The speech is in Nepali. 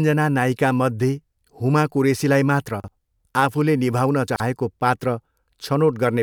तिनजना नायिकामध्ये हुमा कुरेसीलाई मात्र आफूले निभाउन चाहेको पात्र छनोट गर्ने